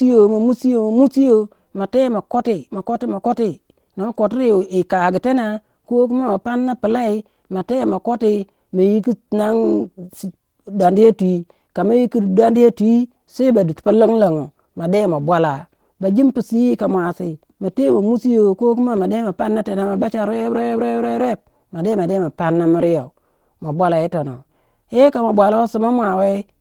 musiyo, ma musiyo, ma musiyo ma te ma koti, ma koti, ma koti noh kotiri yi kagu tena ko kuma ma panna pilai ma te ma koti ma yiki tinang tsrr dwandiye twi ka ma yikir dwandiye twi sei ba du pu lingling ma de ma bwala. bajimpi sui yika muasi ma te ma musiyo ko kuma ma de ma panna tenah ma bacha rep rep rep. ma de ma de ma panna miriyou ma bwala yitonoh ye ka ma bwalou suma mua wei